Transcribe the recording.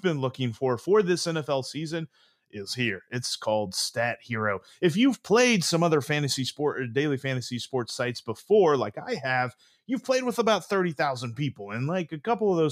been looking for for this NFL season is here. It's called Stat Hero. If you've played some other fantasy sport or uh, daily fantasy sports sites before, like I have, you've played with about 30,000 people. And like a couple of those